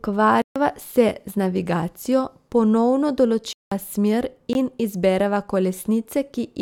Ukvarjava se z navigacijo, ponovno določiva smer in izbereva kolesnice, ki